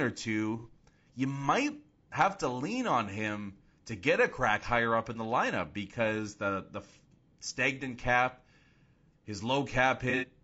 or two, you might have to lean on him to get a crack higher up in the lineup because the the stagnant cap, his low cap hit.